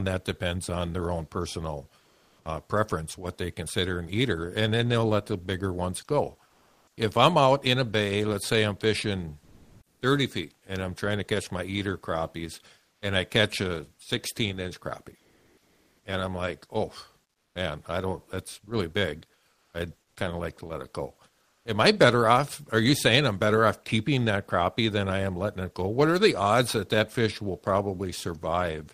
and that depends on their own personal uh, preference, what they consider an eater, and then they'll let the bigger ones go if I'm out in a bay, let's say I'm fishing 30 feet and I'm trying to catch my eater crappies and I catch a 16 inch crappie and I'm like, oh man, I don't, that's really big. I'd kind of like to let it go. Am I better off? Are you saying I'm better off keeping that crappie than I am letting it go? What are the odds that that fish will probably survive